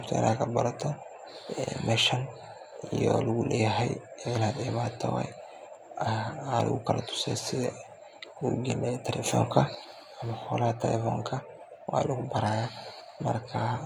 inaad kabarato meeshan ayaa lagu leyahay inaad imaato waye ayaa lagu kala tusaa sidaad ugalin leheed telefonka, marka waa lagu baraaya,